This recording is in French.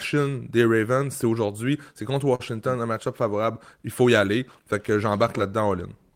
machine des Ravens. C'est aujourd'hui. C'est contre Washington. Un match-up favorable. Il faut y aller. Fait que j'embarque là-dedans, all -in.